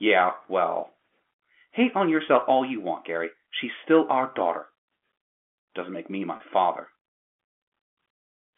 Yeah, well. Hate on yourself all you want, Gary. She's still our daughter. Doesn't make me my father.